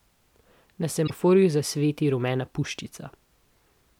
Na semaforju zasveti rumena puščica.